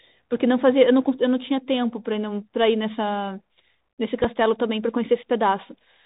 porque não fazia, eu não, cons- eu não tinha tempo para ir, não- pra ir nessa, nesse castelo também para conhecer esse pedaço.